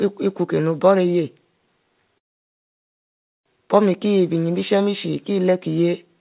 ikuw kie nnu chie rom mie kie benyin bie shime bie she kie lekieh yeh